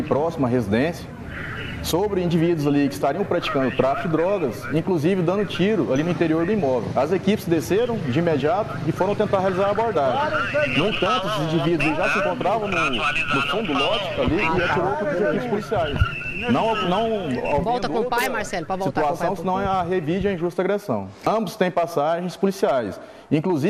próximo à residência, sobre indivíduos ali que estariam praticando tráfico de drogas, inclusive dando tiro ali no interior do imóvel. As equipes desceram de imediato e foram tentar realizar a abordagem. No entanto, esses indivíduos já se encontravam no, no fundo do lote ali e atirou contra os equipes policiais. Não, não Volta com o pai, Marcelo, para voltar situação, com o pai. senão é a revide é a injusta agressão. Ambos têm passagens policiais. Inclusive,